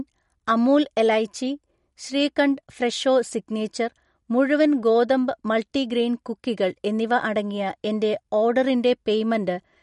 Amul elaichi, shrikhand Fresho signature, മുഴുവൻ ഗോതമ്പ് multigrain കുക്കികൾ, എന്നിവ അടങ്ങിയ എന്‍റെ ഓർഡറിന്‍റെ പേയ്മെൻ്റ്